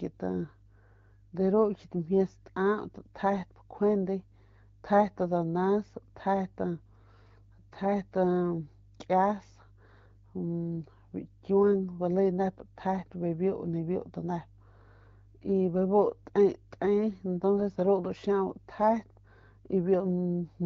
kit mjie staut tjet danas tjet kias bikiuang bale nep tjet bibiu t nep y bebu te te entonces bebu te tjet y biu ne